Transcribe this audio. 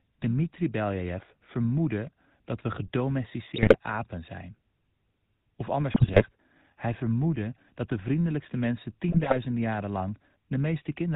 Dmitri Beljeev vermoedde dat we gedomesticeerde apen zijn. Of anders gezegd, hij vermoedde dat de vriendelijkste mensen tienduizenden jaren lang de meeste kinderen